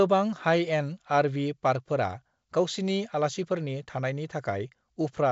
गोबां high end RV. पार्कफोरा गावसिनि आलासिफोरनि थानायनि थाखाय उफ्रा